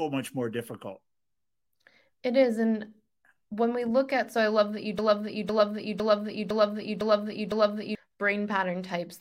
much more difficult it is and when we look at so i love that you brain pattern types